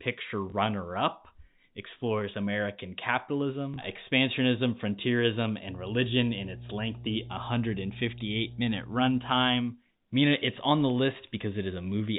picture runner up, explores American capitalism, expansionism, frontierism, and religion in its lengthy 158 minute runtime. Mina, it's on the list because it is a movie